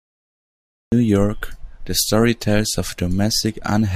New York, the story tells of domestic